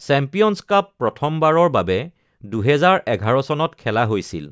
Champions cup প্ৰথমবাৰৰ বাবে ২০১১ চনত খেলা হৈছিল।